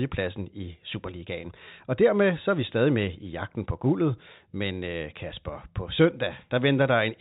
tredjepladsen i Superligaen. Og dermed så er vi stadig med i jagten på guldet. Men øh, Kasper, på søndag, der venter der en